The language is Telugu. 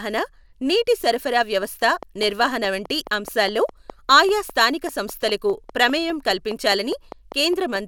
నీటి సరఫరా వ్యవస్థ నిర్వహణ వంటి అంశాల్లో ఆయా స్థానిక సంస్థలకు ప్రమేయం కల్పించాలని కేంద్ర